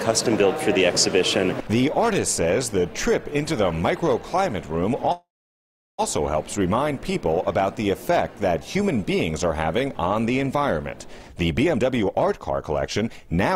custom built for the exhibition. The artist says the trip into the microclimate room also helps remind people about the effect that human beings are having on the environment. The BMW art car collection now